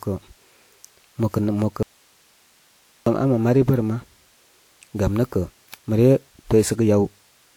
ma kə ʒom aa mə mari bə’ rə ma’. Gam nə’ kə’ mə re toysə yaw